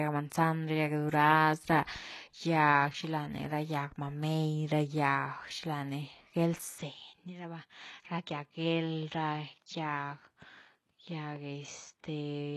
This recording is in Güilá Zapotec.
gyag manzan, ra gyag duraz, ra gyag xilani ra gyag mamey, ra gyag xilani gel zeny rni ra’va, ra gyag gél, ra gyag-gyag este